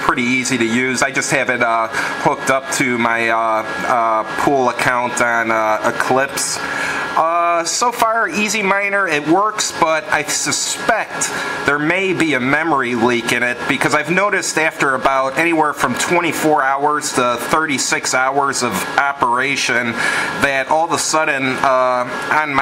pretty easy to use. I just have it uh, hooked up to my uh, uh, pool account on Eclipse so far, easy Miner it works, but I suspect there may be a memory leak in it because I've noticed after about anywhere from 24 hours to 36 hours of operation that all of a sudden uh, on